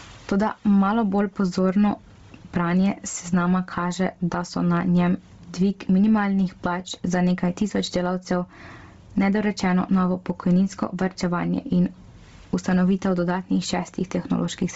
Toda malo bolj pozorno branje seznama kaže, da so na njem dvig minimalnih plač za nekaj tisoč delavcev, nedorečeno novo pokojninsko varčevanje in ustanovitev dodatnih šestih tehnoloških